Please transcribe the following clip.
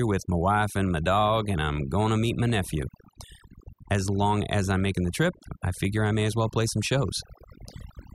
with my wife and my dog, and I'm going to meet my nephew. As long as I'm making the trip, I figure I may as well play some shows.